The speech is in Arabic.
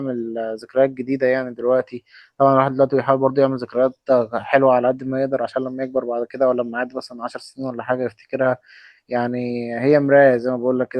نعمل آه، ذكريات جديده يعني دلوقتي طبعا الواحد دلوقتي بيحاول برضه يعمل ذكريات آه، حلوه على قد ما يقدر عشان لما يكبر بعد كده ولا لما يعدي مثلا 10 سنين ولا حاجه يفتكرها يعني هي مراية زي ما بقول لك كده